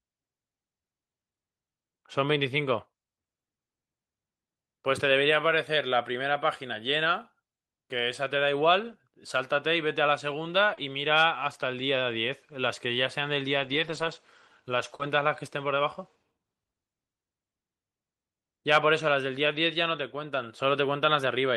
¿Son veinticinco. Pues te debería aparecer la primera página llena. Que esa te da igual, sáltate y vete a la segunda y mira hasta el día 10. Las que ya sean del día 10 esas, las cuentas las que estén por debajo. Ya, por eso, las del día 10 ya no te cuentan, solo te cuentan las de arriba